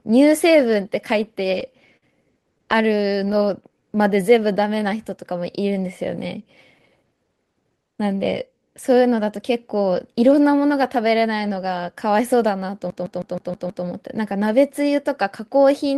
乳成分って書いてあるのまで全部ダメな人とかもいるんですよね。なんで、そういうのだと結構いろんなものが食べれないのがかわいそうだなと思って。なんか鍋つゆとか加工品